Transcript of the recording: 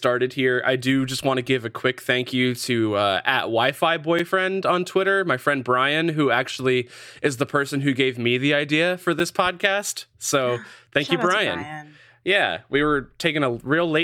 started here. I do just want to give a quick thank you to uh, at Wi Fi Boyfriend on Twitter, my friend Brian, who actually is the person who gave me the idea for this podcast. So thank you, Brian. Brian. Yeah, we were taking a real late